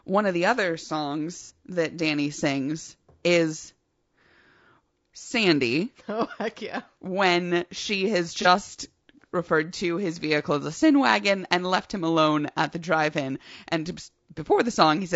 one of the other songs that Danny sings is Sandy. Oh, heck yeah. When she has just referred to his vehicle as a sin wagon and left him alone at the drive in. And before the song, he